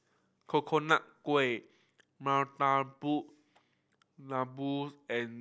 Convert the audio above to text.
Coconut Kuih Murtabak Lembu and